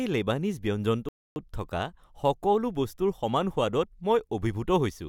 Lebanese ব্যঞ্জনটোত থকা সকলো বস্তুৰ সমান সোৱাদত মই অভিভূত হৈছোঁ।